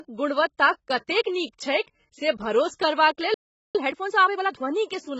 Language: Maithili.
गुणवत्ता कतेक नीक छैक से भरोस करबाक लेल हेडफोनसँ आबयवला ध्वनिकेँ सुनय